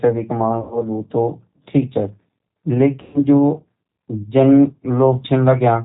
भी कमाणू होलु ठीक छ लेकिन जु जन लोग छ लग्यां